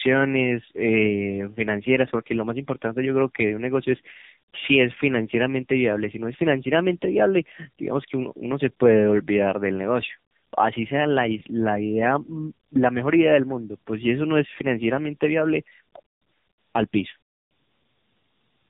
proyecciones eh, financieras? Porque lo más importante, yo creo que de un negocio es si es financieramente viable. Si no es financieramente viable, digamos que uno, uno se puede olvidar del negocio. Así sea la, is- la idea, mm, la mejor idea del mundo. Pues si eso no es financieramente viable al piso